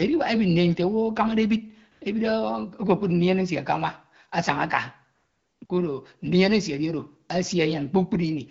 Adiwak ini ite owu akemade ebid, ebid ekekud ndinyene nsie ke anwa ason̄a aka koro ndinyene nsie edi oro esie enym kpukpru ini,